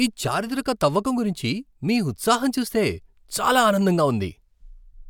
ఈ చారిత్రక తవ్వకం గురించి మీ ఉత్సాహం చూస్తే చాలా ఆనందంగా ఉంది!